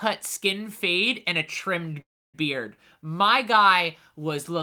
cut skin fade and a trimmed beard. My guy was